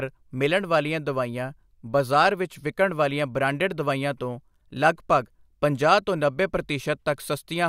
ਮਿਲਣ ਵਾਲੀਆਂ ਦਵਾਈਆਂ ਬਾਜ਼ਾਰ ਵਿੱਚ ਵਿਕਣ ਵਾਲੀਆਂ ਬਰਾਂਡੇਡ ਦਵਾਈਆਂ ਤੋਂ ਲੱਗਭਗ ਪੰਜਾਹ ਤੋਂ ਨੱਬੇ ਪ੍ਰਤੀਸ਼ਤ ਤੱਕ ਸਸਤੀਆਂ